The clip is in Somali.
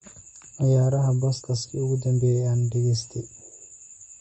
ciyaaro podcast-kii ugu dambeeyay ee aan dhageystay